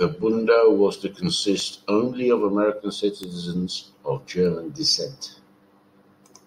The Bund was to consist only of American citizens of German descent.